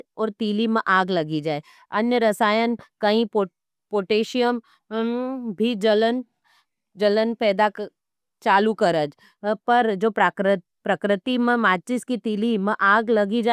और तीली में आग लगी जाय। अन्य रसायन कहीं पोटेशियम भी जलन जलन पैदा चालू करज जो प्रकरती में माचिस की तीली में आग लगी